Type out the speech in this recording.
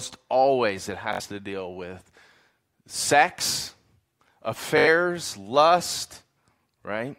always it has to deal with sex, affairs, lust, right?